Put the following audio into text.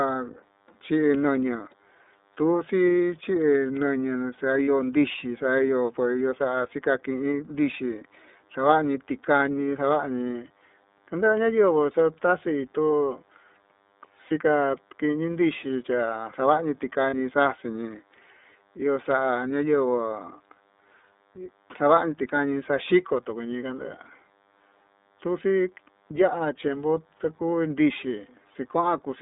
chinoño, tuu xuu xhi xanun ndichí xayuu pue yuu xa'a xikakiñi ndixhi vavañii tikañi xavañi kanda'a ngua yenguo xataxi xito'o, xika kinii ndixhi ya'á xavañi tikañi xaxhin yii iho xa'a ñayenguó xavañi tikañi xachiko ña'a tutin kuaña tuxii ya'a chiembo xakuu ndixhi xikuan